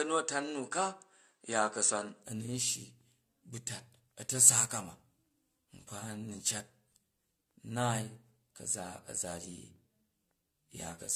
ka̱nu-a̱tam nu ka ya ka̱son a nun shyi bu̱ tat a̱tasa ka ma nkpa nanu n cat naai ka̱za a za ryyi ya